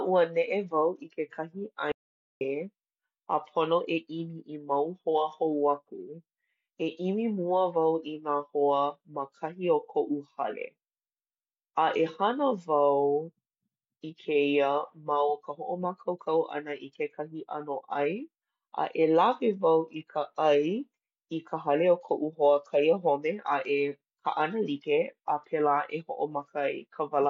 ua neʻe wau i kekahi ʻē a pono e ʻimi i mau hoa hou aku, e ʻimi mua wau i nā hoa ma kahi o koʻu hale. A e hana wau i kēia ma o ka hoʻomākaukau ʻana i kekahi ʻano ʻai. A e lawe wau i ka ʻai i ka hale o koʻu hoa kaiahome a e kaʻanalike a pēlā e hoʻomaka ai ka